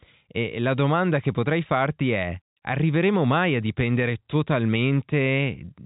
la domanda che potrei farti è arriveremo mai a dipendere totalmente